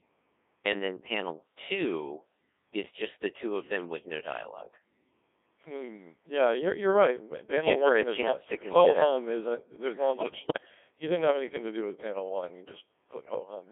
and then panel two is just the two of them with no dialogue. Hmm. Yeah, you're you're right. Panel give her a chance not, to consider. Ho hum isn't. There's not much he didn't have anything to do with panel one. He just put ho hum